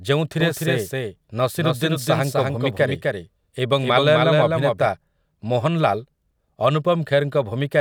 ଯେଉଁଥିରେ ସେ ନସିରୁଦ୍ଦିନ୍ ଶାହଙ୍କ ଭୂମିକାରେ ଏବଂ ମାଲୟାଲମ୍ ଅଭିନେତା ମୋହନ୍‌ଲାଲ୍ ଅନୁପମ୍ ଖେର୍‌ଙ୍କ ଭୂମିକାରେ